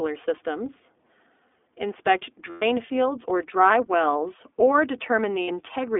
systems, inspect drain fields or dry wells, or determine the integrity